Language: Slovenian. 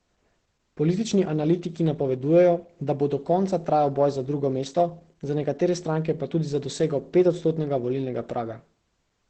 Politični analitiki napovedujejo, da bo do konca trajal boj za drugo mesto, za nekatere stranke pa tudi za dosego petodstotnega volilnega praga.